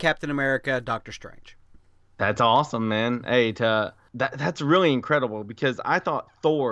Captain America, Doctor Strange. That's awesome, man. Hey, to, that that's really incredible because I thought Thor